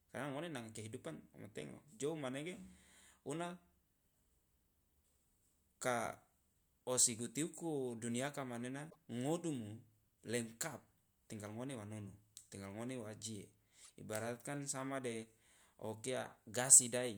karna ngone nanga kehidupan wo tengo jou manege una ka osi guti uku duniaka manena ngodumu lengkap tinggal ngone wa nonu tinggal ngone wa je ibaratkan sama de gasi dai